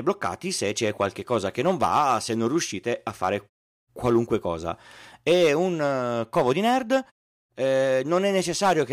bloccati, se c'è qualche cosa che non va, se non riuscite a fare qualunque cosa. È un uh, covo di nerd. Eh, non è necessario che